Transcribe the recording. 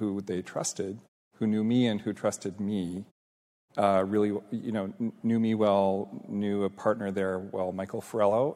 who they trusted, who knew me and who trusted me. Uh, really, you know, knew me well, knew a partner there well, Michael Farello,